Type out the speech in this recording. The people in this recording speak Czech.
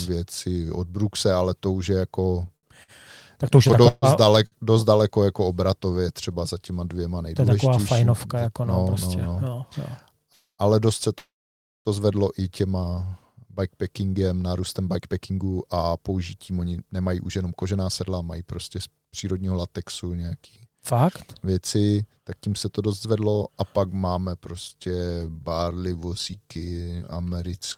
a věci od Bruxe, ale to už je jako tak to už jako je taková, dost, dalek, dost daleko jako obratově třeba za těma dvěma nejdůležitější. To je taková fajnovka, jako no, no, no prostě. No, no. No, no. Ale dost se to zvedlo i těma bikepackingem, nárůstem bikepackingu a použitím. Oni nemají už jenom kožená sedla, mají prostě z přírodního latexu nějaký Fakt? věci, tak tím se to dost zvedlo a pak máme prostě barly, vozíky americké a nějaké